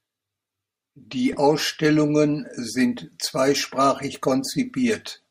Die Ausstellungen sind zweisprachig konzipiert.